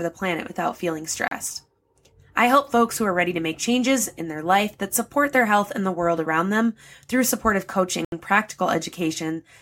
the planet without feeling stressed. I help folks who are ready to make changes in their life that support their health and the world around them through supportive coaching, practical education,